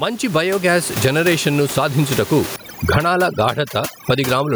మంచి biogas generation ను సాధించుటకు ఘణాల గాఢత పది గ్రాములు